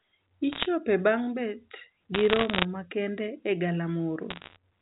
Ichope bang` bet gi romo makende e galamoro.